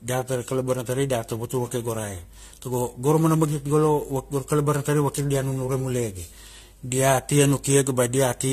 dat a kalabar na tarai dat a vatur vake go ra e. togo go ra mana magit golo go ra kalabar na tarai vakir dia nunure mulege dia tia nukiaga ba diat